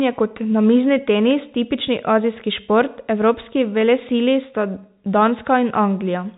je, kot namizni tenis, tipični azijski šport, evropski velesili sta Danska in Anglija.